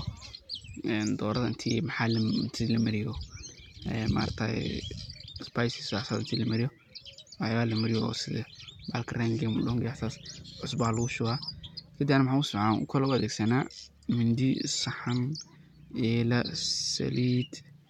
,dorada inti spices inti lamariyo oo sidha bahalka rangiga madongega iyo wax sas ah ,cusba aa lagu shuba. Kadibna waxan kale u isticmalna oo u adegsana, mindi, ela ,salid